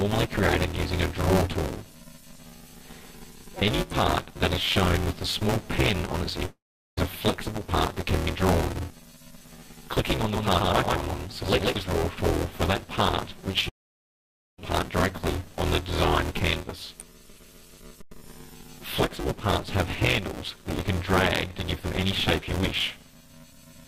normally created using a draw tool. Any part that is shown with a small pen on its a flexible part that can be drawn. Clicking on the part icon selects the draw tool for that part which part directly on the design canvas. Flexible parts have handles that you can drag to give them any shape you wish.